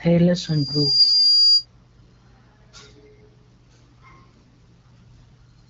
hairless and grooved.